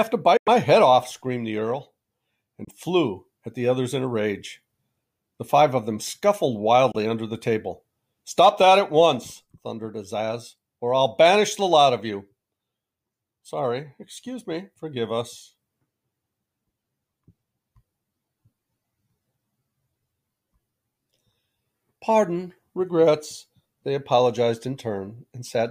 to bite my head off, screamed the Earl, and flew at the others in a rage. The five of them scuffled wildly under the table. Stop that at once, thundered Azaz, or I'll banish the lot of you. Sorry, excuse me, forgive us. Pardon, regrets. They apologized in turn and sat